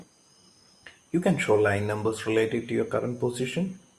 You can show line numbers relative to your current position,